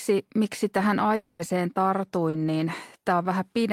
miksi tähän aiheeseen tartuin, niin tämä on vähän